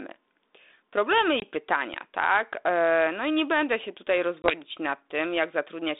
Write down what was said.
Problemy i pytania, tak? E, no i nie będę się tutaj rozwodzić nad tym, jak zatrudniać